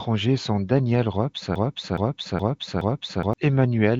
l'étranger sont Daniel-Rops, Emmanuel